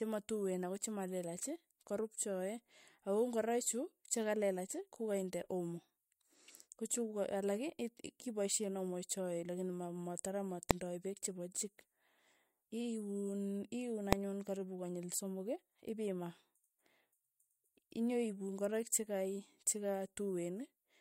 matuen ako chemalelach, korup choe, ako ng'oroi chu, chekalelach, kokainde omo, kochu alak, ii kipaishe omo choe, lakini ma- matara matindoi pek chepo chik, iuun iyun anyun karipu konyil somok, ipimaa, inyoiipu ingoroik chakai chakatueen,